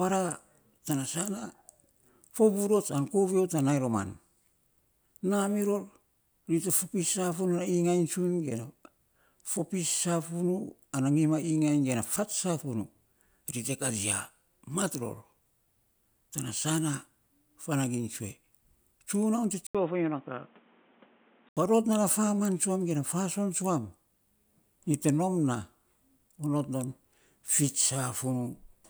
paparaa tana sanaa fovurots an koviou tan nai roman, namiro ri te fopis safunuu na jian tsun ge fats safunuu na igain ge na nyim a igain tsun. Ri te katsia, mat ror tana sana fanagi. Iny tsue tsunun te tsue of vainyo na ka faruak nana faman tsuam ge na fason tsuam iny te nom na onot non fits safunuu